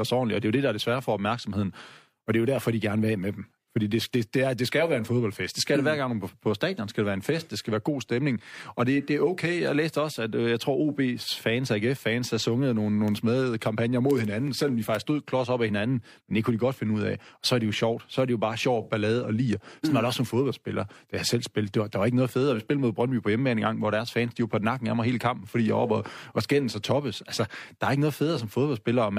sig ordentligt, og det er jo det, der er desværre for opmærksomheden. Og det er jo derfor, de gerne vil af med dem. Fordi det, det, det, er, det skal jo være en fodboldfest. Det skal det mm. hver gang på, på stadion. Skal det være en fest. Det skal være god stemning. Og det, det er okay. Jeg læste også, at øh, jeg tror OB's fans og AGF-fans har sunget nogle, nogle kampagner mod hinanden, selvom de faktisk stod klods op af hinanden. Men det kunne de godt finde ud af. Og så er det jo sjovt. Så er det jo bare sjov ballade og lir. Sådan mm. var det også som fodboldspiller. Det har selv spillet. det var, der var ikke noget federe. Vi spillede mod Brøndby på hjemmebane en gang, hvor deres fans de var på nakken af mig hele kampen, fordi jeg var oppe og, og skændes og toppes. Altså, der er ikke noget federe som fodboldspiller at